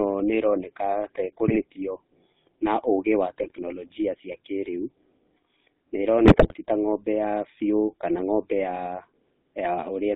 nĩroneka ta ĩkũrĩtio na ũgĩ wa tekinoronjia cia kĩrĩu, nĩroneka ti ta ng'ombe ya biũ kana ng'ombe ya, ya ũrĩa